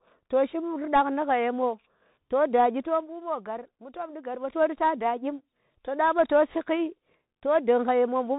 to shib rudahg nihga yemo, to da kyi to bu mo ghar, mu tum di ghar ba, toɗi dyi tada ba toshi, hyi to din hga yemo, mu